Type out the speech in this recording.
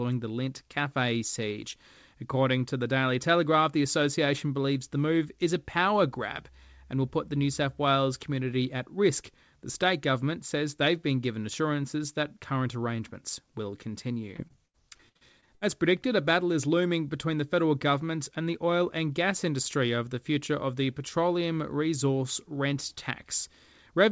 following the Lindt Cafe siege. According to the Daily Telegraph, the association believes the move is a power grab and will put the New South Wales community at risk the state government says they've been given assurances that current arrangements will continue. As predicted, a battle is looming between the federal government and the oil and gas industry over the future of the petroleum resource rent tax. Revenue